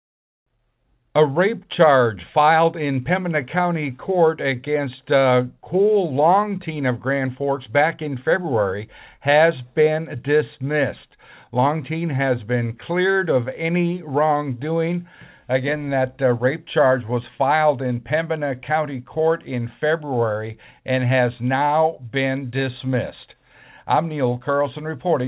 A rape charge filed in Pembina County Court against uh, Cole Longtine of Grand Forks back in February has been dismissed. Longtine has been cleared of any wrongdoing. Again, that uh, rape charge was filed in Pembina County Court in February and has now been dismissed. I'm Neil Carlson reporting